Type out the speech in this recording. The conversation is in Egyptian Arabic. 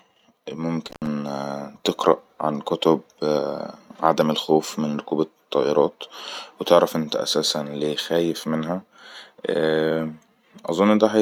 ممكن تقرأ عن كتب عدم الخوف من ركوب الطائرات وتعرف انت اساسن لي خايف منها اظن انه ده